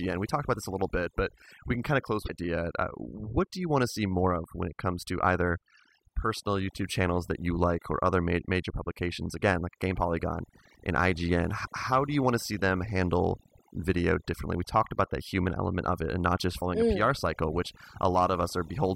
We talked about this a little bit, but we can kind of close idea. Uh, what do you want to see more of when it comes to either personal YouTube channels that you like or other ma- major publications? Again, like GameSpot, Polygon, and IGN. H- how do you want to see them handle video differently? We talked about that human element of it and not just following mm. a hmm. PR cycle, which a lot of us are beholden